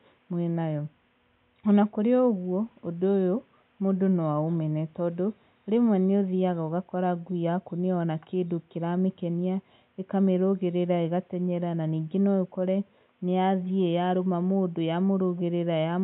mwĩ na yo. O na kũrĩ o ũguo ũndũ ũyũ mũndũ no aũmene tondũ rĩmwe nĩ ũthiyaga ũgakora ngui yaku nĩyona kĩndũ kĩramĩkenia ikamĩrũgĩrĩra ĩgatenyera na ningĩ no ũkore nĩ yathiĩ ya rũma mũndũ ya mũrũgĩrĩra ya